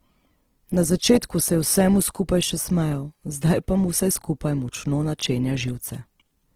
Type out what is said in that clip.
Na začetku se je vsemu skupaj še smejal, zdaj pa mu vse skupaj močno načenja živce.